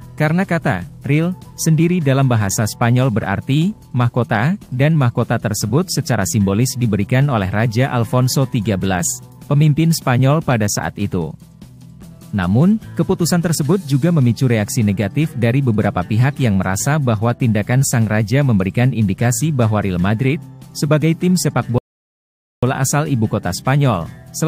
karena kata "real" sendiri dalam bahasa Spanyol berarti mahkota, dan mahkota tersebut secara simbolis diberikan oleh Raja Alfonso XIII, pemimpin Spanyol pada saat itu. Namun, keputusan tersebut juga memicu reaksi negatif dari beberapa pihak yang merasa bahwa tindakan sang raja memberikan indikasi bahwa Real Madrid sebagai tim sepak bola asal ibu kota Spanyol,